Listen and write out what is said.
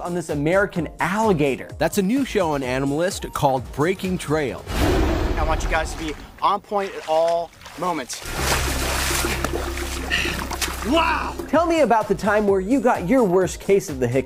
on this American alligator. That's a new show on Animalist called Breaking Trail. I want you guys to be on point at all moments. Wow! Tell me about the time where you got your worst case of the